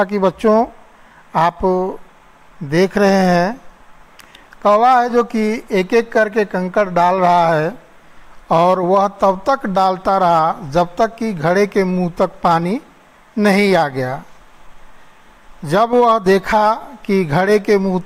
कि बच्चों आप देख रहे हैं कौवा है जो कि एक एक करके कंकड़ डाल रहा है और वह तब तक डालता रहा जब तक कि घड़े के मुंह तक पानी नहीं आ गया जब वह देखा कि घड़े के मुंह